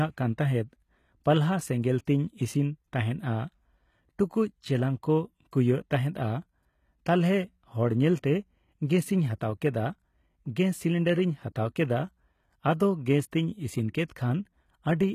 ᱠᱟᱱ ᱛᱟᱦᱮᱸᱫ ᱾ ᱯᱟᱞᱦᱟ ᱥᱮᱸᱜᱟᱞ ᱛᱤᱧ ᱤᱥᱤᱱ ᱛᱟᱦᱮᱱᱟ, ᱴᱩᱠᱩᱡᱼᱪᱮᱞᱟᱝ ᱠᱚ ᱠᱩᱭᱟᱹᱜ ᱛᱟᱦᱮᱸᱫᱼᱟ, ᱛᱟᱞᱦᱮ ᱦᱚᱲ ᱧᱮᱞᱛᱮ ᱜᱮᱥᱤᱧ ᱦᱟᱛᱟᱣ ᱠᱮᱫᱟ ᱾ ᱜᱮᱥ ᱥᱤᱞᱤᱱᱰᱟᱨᱤᱧ ᱦᱟᱛᱟᱣ ᱠᱮᱫᱟ ᱾ ᱟᱫᱚ ᱜᱮᱥ ᱛᱤᱧ ᱤᱥᱤᱱ ᱠᱮᱫ ᱠᱷᱟᱱ ᱟᱹᱰᱤ